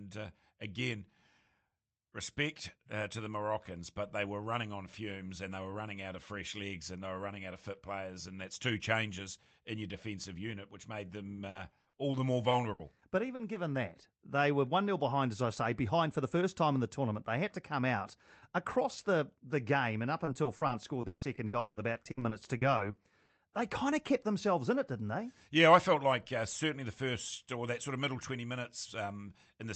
uh, again, respect uh, to the Moroccans, but they were running on fumes and they were running out of fresh legs and they were running out of fit players, and that's two changes in your defensive unit, which made them uh, all the more vulnerable. But even given that, they were 1 0 behind, as I say, behind for the first time in the tournament. They had to come out across the, the game and up until France scored their second goal with about 10 minutes to go they kind of kept themselves in it, didn't they? Yeah, I felt like uh, certainly the first or that sort of middle 20 minutes um, in the